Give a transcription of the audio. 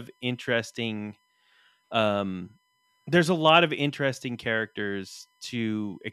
of interesting um there's a lot of interesting characters to